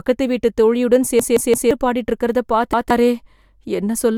பக்கத்து வீட்டு தோழியுடன் சேர்ந்து பாட்டு பாடிட்டு இருக்கறத பாத்துட்டாரே... என்ன சொல்லப்